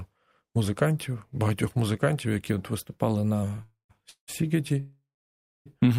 музикантів, багатьох музикантів, які от виступали на Сігеті, угу.